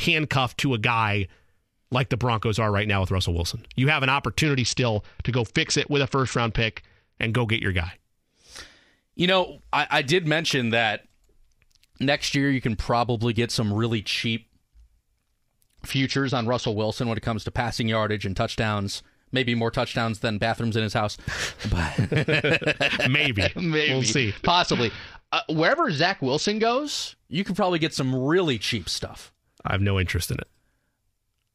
handcuffed to a guy like the Broncos are right now with Russell Wilson. You have an opportunity still to go fix it with a first round pick and go get your guy. You know, I, I did mention that next year you can probably get some really cheap futures on Russell Wilson when it comes to passing yardage and touchdowns. Maybe more touchdowns than bathrooms in his house. But maybe. maybe. We'll see. Possibly. Uh, wherever Zach Wilson goes, you can probably get some really cheap stuff. I have no interest in it.